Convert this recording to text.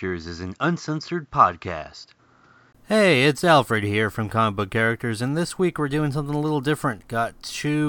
is an uncensored podcast. Hey, it's Alfred here from Comic Book Characters, and this week we're doing something a little different. Got two